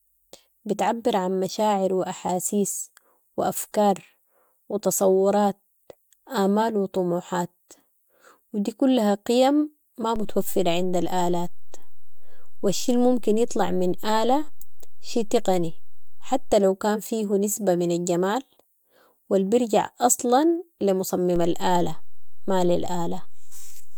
بتعبر عن مشاعر واحاسيس و افكار و تصورات، امال و طموحات و دي كلها قيم ما متوفرة عند الالات و الشي الممكن يطلع من اله، شي تقني حتي لو كان فيهو نسبة من الجمال و البرجع اصلا لمصمم الاله، ما للاله.